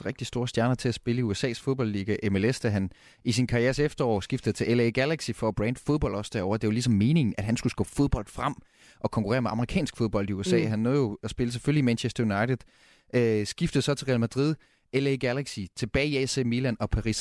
rigtig store stjerner til at spille i USA's fodboldliga MLS, da han i sin karrieres efterår skiftede til LA Galaxy for at brande fodbold også derovre. Det var ligesom meningen, at han skulle skubbe fodbold frem og konkurrere med amerikansk fodbold i USA. Mm. Han nåede jo at spille selvfølgelig i Manchester United, øh, skiftede så til Real Madrid, LA Galaxy, tilbage i AC Milan og Paris